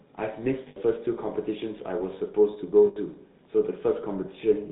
I've missed the first two competitions I was supposed to go to so the first competition